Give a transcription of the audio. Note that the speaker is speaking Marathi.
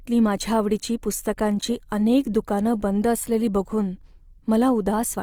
माझ्या आवडीची पुस्तकांची अनेक दुकानं बंद असलेली बघून मला उदास